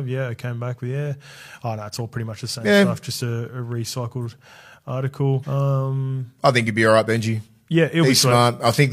Yeah, it came back with yeah. Oh no, it's all pretty much the same yeah. stuff. Just a, a recycled article. Um, I think he'd be all right, Benji. Yeah, he'll he's smart. I think